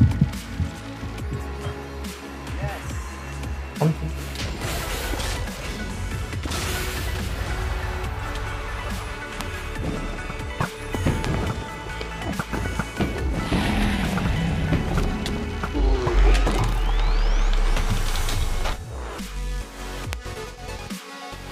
Yes.